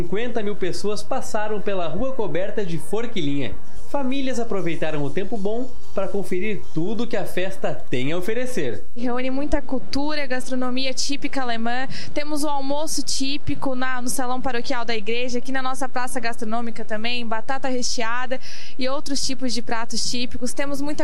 50 mil pessoas passaram pela rua coberta de Forquilinha famílias aproveitaram o tempo bom para conferir tudo que a festa tem a oferecer. Reúne muita cultura, gastronomia típica alemã. Temos o almoço típico na, no salão paroquial da igreja, aqui na nossa praça gastronômica também, batata recheada e outros tipos de pratos típicos. Temos muita